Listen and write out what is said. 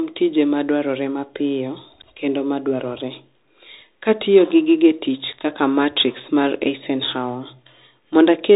tije madwarore mapiyo kendo madwarore katiyo gi gige tich kaka matrix mar Eisenhower mondo aket